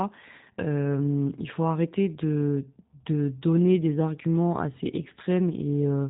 Euh, il faut arrêter de, donner des arguments assez extrêmes et, euh,